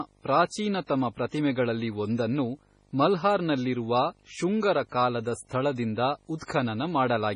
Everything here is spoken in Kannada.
ಪ್ರಾಚೀನತಮ ಪ್ರತಿಮೆಗಳಲ್ಲಿ ಒಂದನ್ನು ಮಲ್ಹಾರ್ನಲ್ಲಿರುವ ಶುಂಗರ ಕಾಲದ ಸ್ಥಳದಿಂದ ಉತ್ಖನನ ಮಾಡಲಾಗಿದೆ.